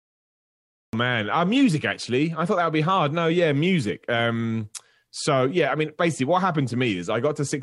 man, uh, music actually. I thought that would be hard. No, yeah, music. Um, so yeah, I mean, basically, what happened to me is I got to